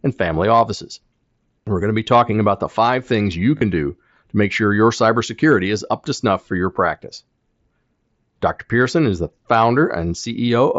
and family offices. We're going to be talking about the five things you can do to make sure your cybersecurity is up to snuff for your practice. Dr. Pierson is the founder and CEO